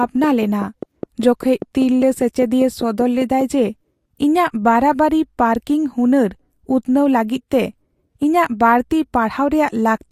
ᱵᱷᱟᱵᱽᱱᱟ ᱞᱮᱱᱟ ᱡᱚᱠᱷᱮᱡ ᱛᱤᱨᱞᱟᱹ ᱥᱮᱪᱮᱫᱤᱭᱟᱹ ᱥᱚᱫᱚᱨ ᱞᱮᱫᱟᱭ ᱡᱮ ᱤᱧᱟᱹᱜ ᱵᱟᱨᱟᱵᱟᱨᱤ ᱯᱟᱨᱠᱤᱝ ᱦᱩᱱᱟᱹᱨ ᱩᱛᱱᱟᱹᱣ ᱞᱟᱹᱜᱤᱫ ᱛᱮ ᱤᱧᱟᱹᱜ ᱵᱟᱹᱲᱛᱤ ᱯᱟᱲᱦᱟᱣ ᱨᱮᱭᱟᱜ ᱞᱟᱹᱠᱛᱤ